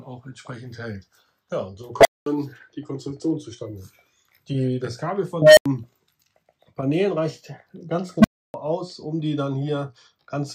auch entsprechend hält. Ja, und so kommt dann die Konstruktion zustande die, das Kabel von den Paneelen reicht ganz aus, um die dann hier ganz